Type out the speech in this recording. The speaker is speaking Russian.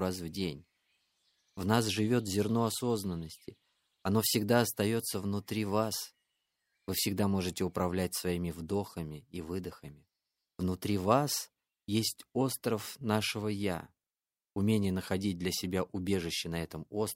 раз в день. В нас живет зерно осознанности. Оно всегда остается внутри вас. Вы всегда можете управлять своими вдохами и выдохами. Внутри вас есть остров нашего «я». Умение находить для себя убежище на этом